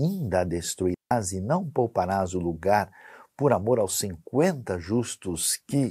ainda a destruirás e não pouparás o lugar por amor aos cinquenta justos que